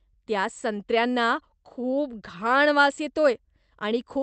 त्या संत्र्यांना खूप घाण वास येतोय आणि खूप